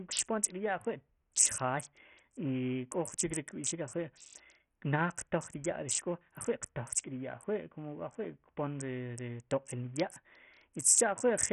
kpon ch'ri ya' ajwi' chjaay i k'o jun chik ri kb'i'xik ajwi' naad qtoj ri ya' xk'oo ajwi' qtoj chri ya' ajwi' kum ajwi' kpon ri ri toq'in ya' sicha' ajwi' njeel